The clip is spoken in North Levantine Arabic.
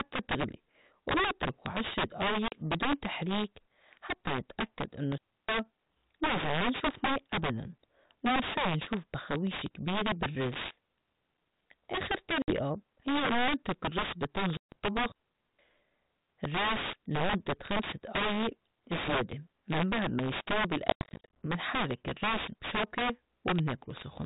حتّى تغلي ومنتركو عشر دئايئ بدون تحريك حتّى نتأكّد إنّو ستوى لازم ما نشوف مي أبداً ومنصير نشوف بخاويش كبيرة بالرّز. آخر طريئة هيّ إنّو نترك الرّز بي طنجرة طبخ الرّز لمدّة خمس دقايق زيادة من بعد ما يستوي بالآخر منحرّك الرّز بشوكة ومناكلو سُخُن.